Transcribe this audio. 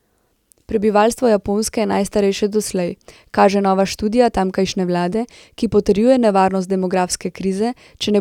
Prebivalstvo Japonske je najstarejše doslej, kaže nova študija tamkajšnje vlade, ki potrjuje nevarnost demografske krize, če ne